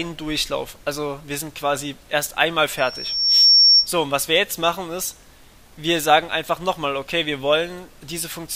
einen Durchlauf. Also wir sind quasi erst einmal fertig. So, und was wir jetzt machen ist, wir sagen einfach nochmal, okay, wir wollen diese Funktion